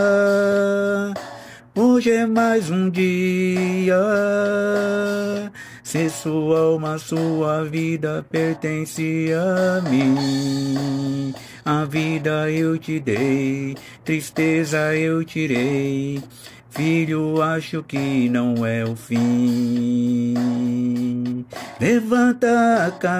Hoje é mais um dia. Se sua alma, sua vida pertence a mim. A vida eu te dei, tristeza eu tirei. Filho, acho que não é o fim. Levanta a